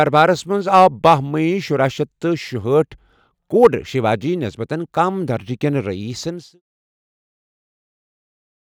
دربارس منز آو بٔہہ مئی شُراہ شیتھ تہٕ شُہأٹھ کوٚرُھ شیواجی نسبتاً کم درجہٕ کٮ۪ن رئیسن سۭتۍ کھڑا كرنہٕ ، یِمن منٛز گۄڈیہ